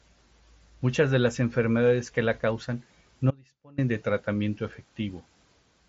Muchas de las enfermedades que la causan no de tratamiento efectivo.